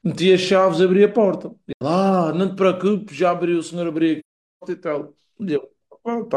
Meti as chaves, abri a porta. E ah, não te preocupes, já abriu, o senhor abriu aqui e tal. E eu, ah, tá